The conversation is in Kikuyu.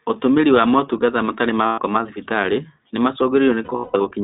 Ũtũmĩri wa motungata matarĩ ma gũkoma thibitarĩ nĩmacũngĩrĩirio nĩ kũhota gũkinyĩra